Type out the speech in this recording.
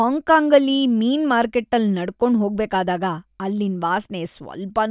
ಹಾಂಗ್‌ಕಾಂಗಲ್ಲಿ ಮೀನ್ ಮಾರ್ಕೆಟ್ಟಲ್ ನಡ್ಕೊಂಡ್ ಹೋಗ್ಬೇಕಾದಾಗ ಅಲ್ಲಿನ್‌ ವಾಸ್ನೆ ಸ್ವಲ್ಪನೂ